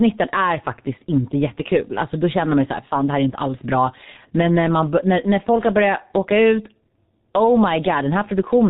avsnitten är faktiskt inte jättekul. Alltså då känner man ju så här, fan det här är inte alls bra. Men när, man, när, när folk har börjat åka ut, oh my god, den här produktionen